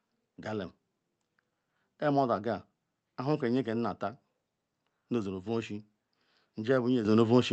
galen, kpo oga ga ahahan ke nyeka rata ihe nu ovuruzoshen joga bu nyejile asuoshen